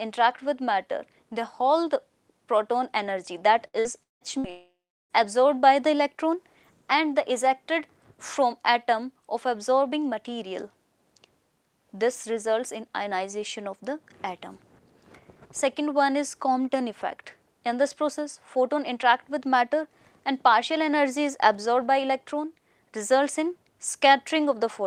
interact with matter they hold the photon energy that is h nu absorbed by the electron and the ejected from atom of absorbing material. This results in ionization of the atom. Second one is Compton effect. In this process, photon interact with matter and partial energy is absorbed by electron results in scattering of the